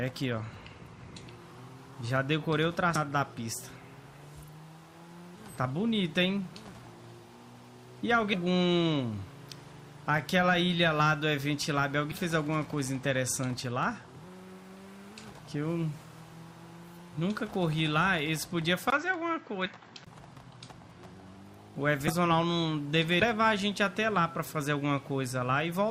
aqui, ó. Já decorei o traçado da pista. Tá bonito, hein? E alguém algum Aquela ilha lá do Event Lab, alguém fez alguma coisa interessante lá? Que eu nunca corri lá, eles podiam fazer alguma coisa, O evento sazonal não deveria levar a gente até lá para fazer alguma coisa lá e